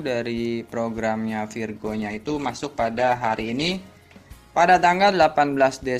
dari programnya Virgonya itu masuk pada hari ini pada tanggal 18